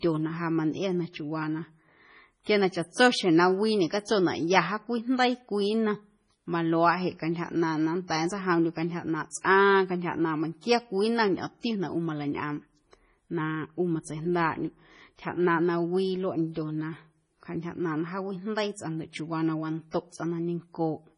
na ja mantꞌia na chiuuwaa na quia na chaꞌtso xjeⁿ na wii ñecatsonaꞌ ya jaacwijndeii cwii nnom maluaaꞌ jeꞌ cantyja ꞌnaaⁿꞌ na nnda̱a̱ na nntseijoomꞌndyuꞌ cantyja ꞌnaaⁿꞌ tsꞌaⁿ, cantyja ꞌnaaⁿꞌ meiⁿnquia cwii nnom ñꞌoomtiu na ꞌu maleiñꞌoomꞌ na ꞌu matseijndaaꞌndyuꞌ ntyja ꞌnaaⁿꞌ na wii luaꞌ ndyo na cantyja ꞌnaaⁿꞌ na jaawijndeii tsꞌaⁿ ndoꞌ chiuuwaa na wandoꞌ tsꞌaⁿ na ñencooꞌ.